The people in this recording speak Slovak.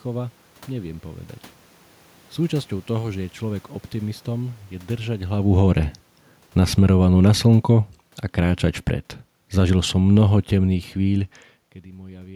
výchova, neviem povedať. Súčasťou toho, že je človek optimistom, je držať hlavu hore, nasmerovanú na slnko a kráčať vpred. Zažil som mnoho temných chvíľ, kedy moja